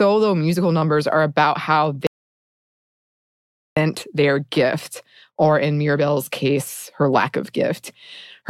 solo musical numbers are about how they, resent their gift, or in Mirabel's case, her lack of gift.